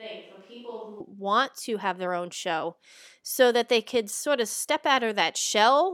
getting for people who want to have their own show so that they could sort of step out of that shell